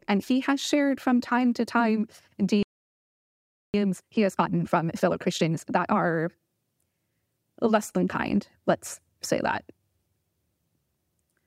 And he has shared from time to time DMs he has gotten from fellow Christians that are less than kind, let's say that.